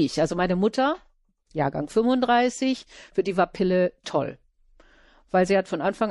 ich. Also meine Mutter, Jahrgang 35, für die war Pille toll. Weil sie hat von Anfang